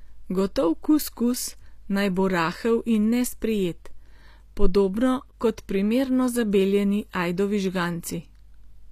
Gotov kuskus naj bo rahel in nesprijet, podobno kot primerno zabeljeni ajdovi žganci.